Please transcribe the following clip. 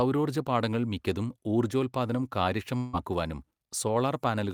സൗരോർജ്ജപ്പാടങ്ങൾ മിക്കതും ഊർജോത്പാദനം കാര്യക്ഷമമാക്കുവാനും സോളാർപാനലുകൾ